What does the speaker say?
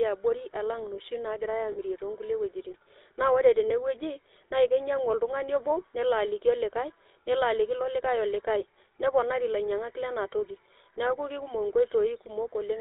abori alang' inoshi naagirai aamirie too nkulie wojitin. Naa ore tene wueji nae kinyang'u oltung'ani obo nelo aliki olikai nilo aliki ilo likai olikai neponari ilainyang'ak lena toki. Neeku kekumok nkoitoi kumok oleng'